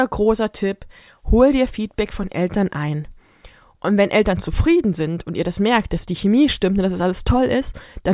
großer Tipp. Hol dir Feedback von Eltern ein. Und wenn Eltern zufrieden sind und ihr das merkt, dass die Chemie stimmt und dass es alles toll ist, dann